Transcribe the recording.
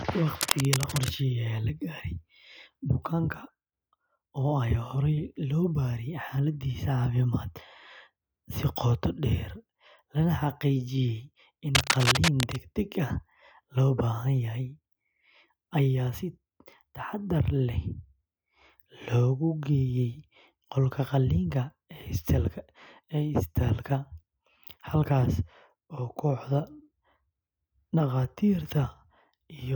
Waqtigii la qorsheeyay ayaa la gaaray, bukaanka oo ay horey loo baaray xaaladiisa caafimaad si qoto dheer, lana xaqiijiyay in qalliin degdeg ah loo baahan yahay, ayaa si taxadar leh loogu geeyay qolka qalliinka ee isbitaalka dhexe, halkaas oo kooxda dhakhaatiirta iyo